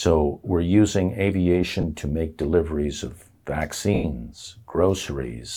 So we're using aviation to make deliveries of vaccines, groceries,